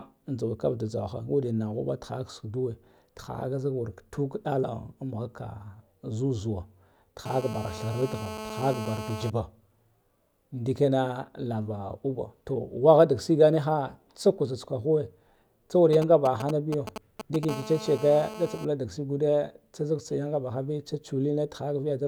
an jhaukada kavdo jhawaha ngig ina nah uɓa tihaha sukduwe tiha zika wur tu ka dala mugha ka zuzuwa, tiha ka bar vhighir wit igha tiha ka bar ki jiba ndikena lava uɓa to, wagha dika siga niha tsa le uba tsukwahuwe tsa wur yanga baha hana biyo ndikna tsa tsitseke tsa ɓla dik shigode tsa zik tsa yanga bahabiya